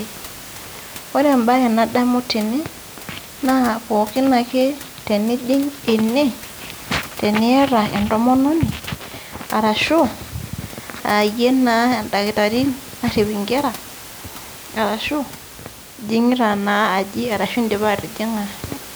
.Ore embae nadamu tene naa pooki ake tenijing ene teniata entomononi ashu aayie taa endakitari naret inkera aashu ijingita naa aji ashu indipa atijinga